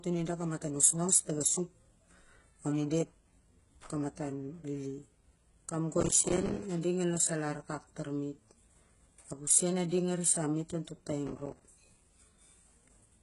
on ida ep kamatan nosnos taga sup on ida ep kamatan lili, kamgoi sen ading el nos alar akak tar met, apu sen ading arisam met ontoh taim rop,